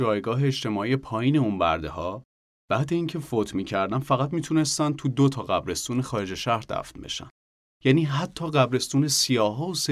جایگاه اجتماعی پایین اون برده ها بعد اینکه فوت میکردن فقط میتونستن تو دو تا قبرستون خارج شهر دفن بشن یعنی حتی قبرستون سیاه و